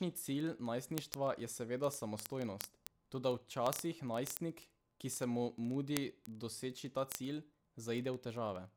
cilj najstništva je seveda samostojnost, toda včasih najstnik, ki se mu mudi doseči ta cilj, zaide v težave.